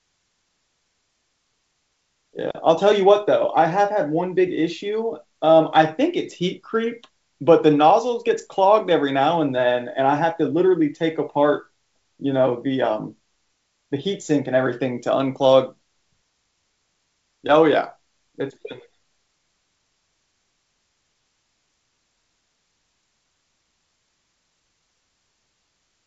Yeah. I'll tell you what though, I have had one big issue. Um, I think it's heat creep, but the nozzles gets clogged every now and then, and I have to literally take apart, you know, the um the heat sink and everything to unclog. Oh yeah. It's